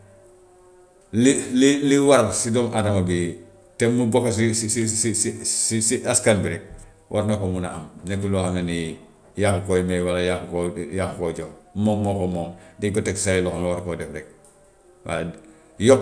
li li li war si doomu adama bi te mu bokk si si si si si si askan bi rek war na ko mun a am, nekkul loo xam ne ni yaa ko ko may walla yaa ko koy yaa ko koy jox, moom moo ko moom, dañu ko teg say loxo nga war koo def rek. Waaye